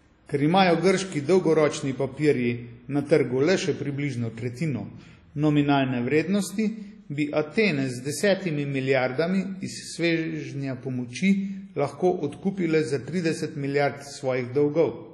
Ker imajo grški dolgoročni papirji na trgu le še približno tretjino nominalne vrednosti, bi Atene z desetimi milijardami iz svežnja pomoči lahko odkupile za trideset milijard svojih dolgov.